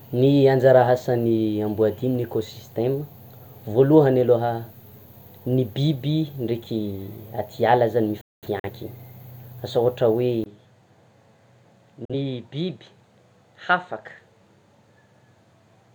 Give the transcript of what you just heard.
Ny anjara asan'ny amboadia amin'ny ekosistema, voalohany aloha ny biby ndreky atiala zany mifampiankina, asa ohatra hoe ny biby hafaka